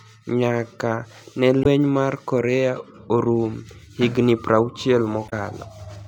niyaka ni e lweniy mar Korea orum hignii 60 mosekalo.